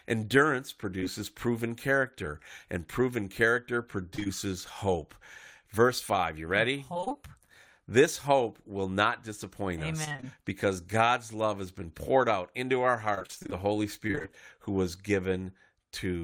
Endurance produces proven character, and proven character produces hope. Verse 5, you ready? Hope this hope will not disappoint Amen. us because God's love has been poured out into our hearts through the Holy Spirit who was given to